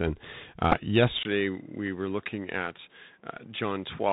And uh, yesterday we were looking at uh, John 12